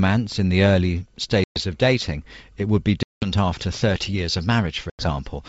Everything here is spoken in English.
romance in the early stages of dating, it would be different after 30 years of marriage, for example.